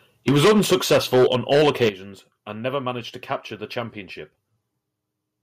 He was unsuccessful on all occasions, and never managed to capture the championship.